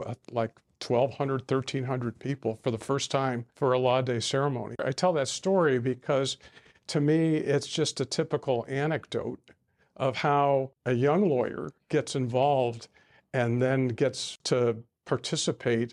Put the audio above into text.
like 1,200, 1,300 people for the first time for a day ceremony. I tell that story because to me, it's just a typical anecdote of how a young lawyer gets involved and then gets to participate